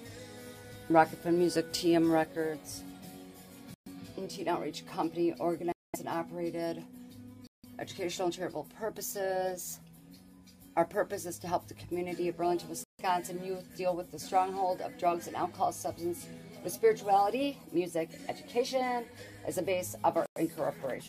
Rocket Music TM Records and Teen Outreach Company organized and operated educational and charitable purposes. Our purpose is to help the community of Burlington, Wisconsin youth deal with the stronghold of drugs and alcohol substance with spirituality, music, education as a base of our incorporation